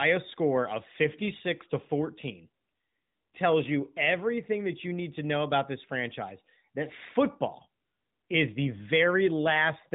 a score of 56 to 14 tells you everything that you need to know about this franchise. That football is the very last